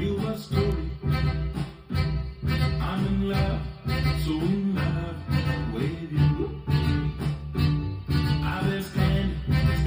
you story. I'm in love, so